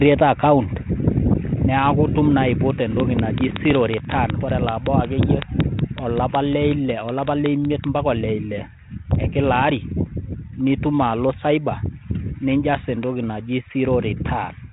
aicreto account, neaku itum naa aiput entoki naji zero returns ore elo ebau naa akeyie olapa le imiet, olapa le ile, kila ari, nitum alo cyber nijaza entoki naji zero returns.